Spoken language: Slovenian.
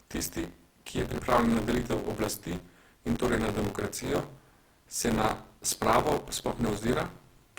Tisti, ki je pripravljen na delitev oblasti in torej na demokracijo, se na spravo sploh ne ozira,